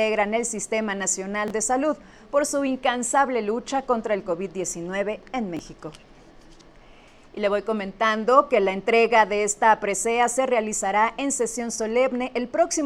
integran el Sistema Nacional de Salud por su incansable lucha contra el COVID-19 en México. Y le voy comentando que la entrega de esta presea se realizará en sesión solemne el próximo